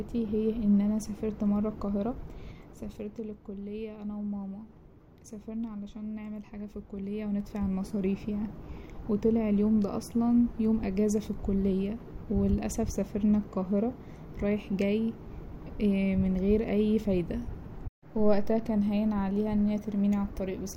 حياتي هي إن أنا سافرت مرة القاهرة سافرت للكلية أنا وماما سافرنا عشان نعمل حاجة في الكلية وندفع المصاريف يعني وطلع اليوم ده اصلا يوم اجازة في الكلية وللأسف سافرنا القاهرة رايح جاي من غير أي فايدة ووقتها كان هاين عليها إن هي ترميني على الطريق